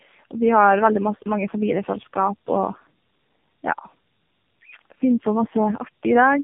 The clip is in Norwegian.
Og vi har veldig mass mange familieselskap, og ja, finner på masse artig i lag.